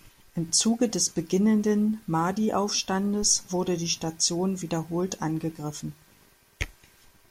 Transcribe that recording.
Im Zuge des beginnenden Mahdi-Aufstandes wurde die Station wiederholt angegriffen.